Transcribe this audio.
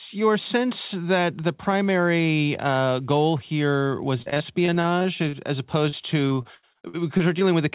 your sense that the primary uh, goal here was espionage as opposed to because we're dealing with the